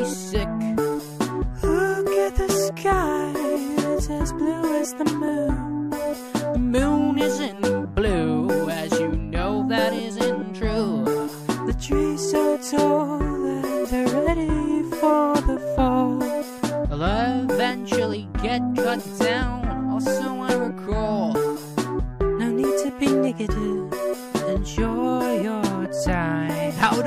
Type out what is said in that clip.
sick. Look at the sky, it's as blue as the moon. The moon isn't blue, as you know that isn't true. The trees so tall that they're ready for the fall. I'll eventually get cut down, Also, I recall be negative. Enjoy your time. How